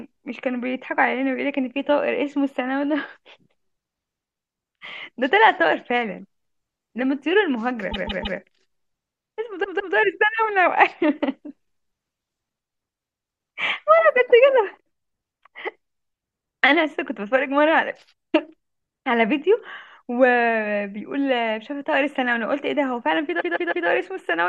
مش كانوا بيضحكوا علينا ويقولوا لك ان في طائر اسمه السنونو ده طلع طائر فعلا لما الطيور المهاجره اسمه طائر السنونو انا لسه كنت بتفرج مره على على فيديو وبيقول شاف طائر السنونو قلت ايه ده هو فعلا في طائر اسمه السنونو